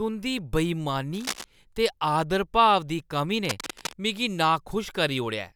तुंʼदी बेईमानी ते आदरभाव दी कमी ने मिगी नाखुश करी ओड़ेआ ऐ।